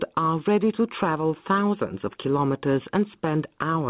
are ready to travel thousands of kilometers and spend hours